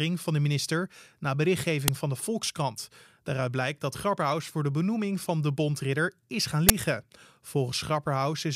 van de minister na berichtgeving van de Volkskrant. Daaruit blijkt dat Grapperhaus voor de benoeming van de bondridder is gaan liggen. Volgens Grapperhaus is